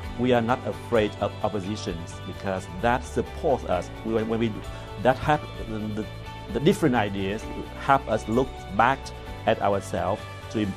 we are not afraid of oppositions because that supports us. When, when we that have the, the different ideas help us look back at ourselves to